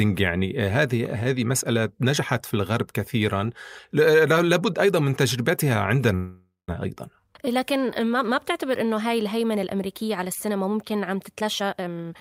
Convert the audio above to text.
يعني آه، هذه هذه مسألة نجحت في الغرب كثيرا لابد أيضا من تجربتها عندنا أيضا لكن ما بتعتبر انه هاي الهيمنه الامريكيه على السينما ممكن عم تتلاشى